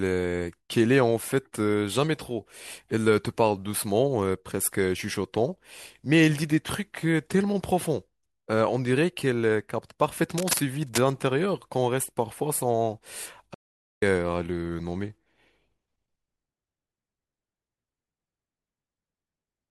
euh, qu'elle est en fait euh, jamais trop. Elle euh, te parle doucement, euh, presque chuchotant, mais elle dit des trucs euh, tellement profonds. Euh, on dirait qu'elle euh, capte parfaitement ce vide de l'intérieur qu'on reste parfois sans euh, à le nommer.